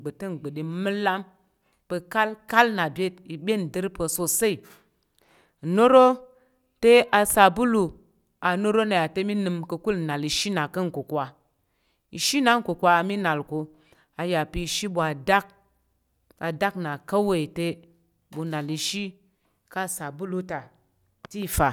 ngbət te ngbət u mi lam kalkal ɓa byet ibyen ndər pa̱ sosai noro ta asabulu anoro na ya te i nəm ka̱kul nal ishi na ka̱ kukwa ishi na kaku a minal ku a yape ishi bu a dak a dak na kawai te bunal ishi ka̱ saboli ta te ifa